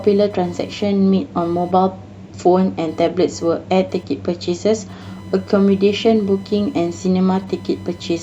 popular transaction made on mobile phone and tablets were air ticket purchases accommodation booking and cinema ticket